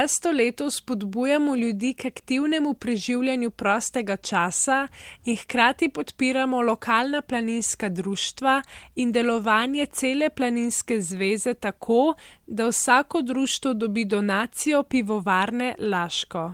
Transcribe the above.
šesto leto spodbujamo ljudi k aktivnemu preživljanju prostega časa in hkrati podpiramo lokalna planinska društva in delovanje cele planinske zveze tako, da vsako društvo dobi donacijo Pivovarne Laško.